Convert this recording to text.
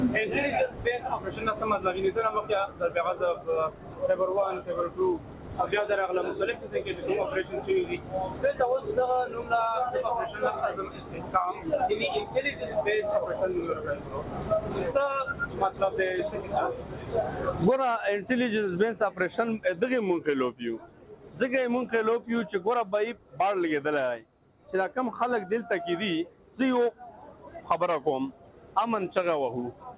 انټيليجنس بیس اپریشن څه مطلب دی نو موږ یا د بغاز ټیبل 1 ټیبل 2 او بیا درغله مختلف څه کې د اپریشن شوی دي دا تاسو دا نو لا اپریشن لازم استحکام دی انټيليجنس بیس اپریشن څه مطلب دی ګوره انټيليجنس بیس اپریشن دغه مونږ لوپیو زګې مونږ لوپیو چې ګوره به بار لګیدل راځي چې دا کم خلک دلته کې دي زه یو خبره کوم امن چغه وهو